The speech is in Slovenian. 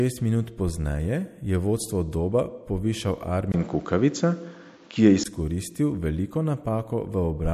Šest minut pozneje je vodstvo Doba povišal Armin Kukavica, ki je izkoristil veliko napako v obrambi